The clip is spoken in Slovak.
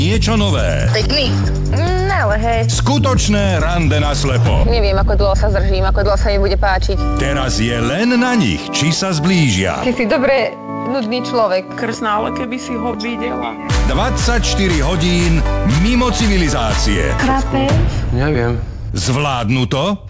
niečo nové. Tak my. Mm, ale hej. Skutočné rande na slepo. Neviem, ako dlho sa zdržím, ako dlho sa mi bude páčiť. Teraz je len na nich, či sa zblížia. Ty si dobre nudný človek. Krsná, ale keby si ho videla. 24 hodín mimo civilizácie. Chápeš? Neviem. Zvládnu to?